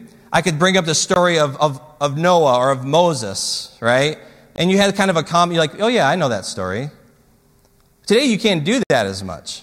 I could bring up the story of, of, of Noah or of Moses, right? And you had kind of a comment, you're like, oh yeah, I know that story. Today you can't do that as much.